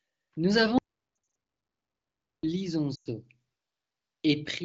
Nous avons l'Isonzo et pris